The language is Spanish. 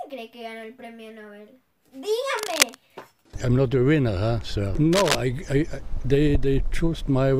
qué cree que ganó el premio Nobel? ¡Dígame! I'm not a winner, huh? So no, I, I, they they chose my